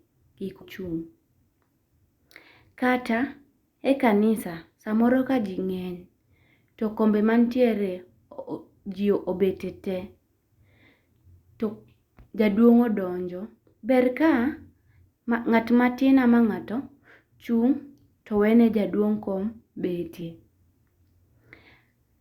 kik ochung'. Kata e kanisa saa moro ka ji ng'eny to kombe manitIere ji obete te to jaduong' odonjo, ber ka ng'at ma tin ama ng'ato chung' to we ne jaduong' kom betie.